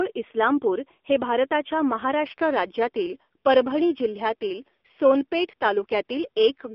दिघोळइस्लामपूर हे भारताच्या महाराष्ट्र राज्यातील परभणी जिल्ह्यातील सोनपेठ तालुक्यातील एक